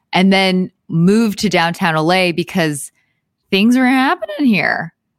And then moved to downtown LA because things were happening here.